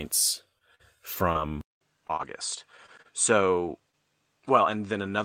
points from August. So, well, and then another piece